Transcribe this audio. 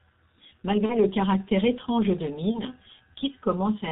Malgré le caractère étrange de Min, Kit commence à être